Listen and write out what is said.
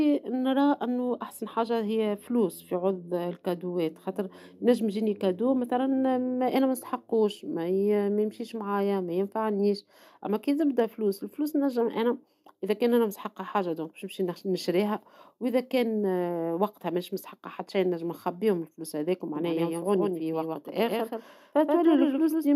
نرى أنو أحسن حاجة فلوس في عوض الهدايا ، خاطر ينجم يجيني كادو أنا منسحقوش ميمشيش معايا مينفعنيش أما كي نبدى فلوس ، الفلوس نجم أنا اذا كان أنا مسحقة حاجة اذا نمشي نشريها واذا كان وقتها مانيش مسحقة حتى شي نجم نخبيهم فلوس هذيكا معناها ينفعوني في وقت أخر ، فتولي الفلوس ديما